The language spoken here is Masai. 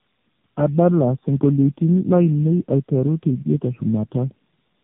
adala siongoliotin lainei aiteru tidie teshumata